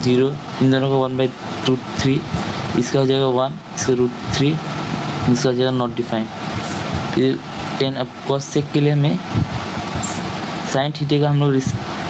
zero in दोनों का one by root three इसका हो जाएगा वन इसका रूट थ्री इसका हो जाएगा नॉट डिफाइन फिर टेन अब कॉस सेक के लिए हमें साइन ठीटे का हम लोग